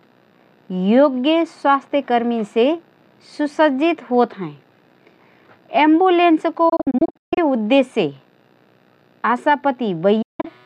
योग्य स्वास्थ्यकर्मीसे सुसज्जित होतहएँ । एम्बुलेन्सको मुख्य उद्देश्य आसापती बैयर,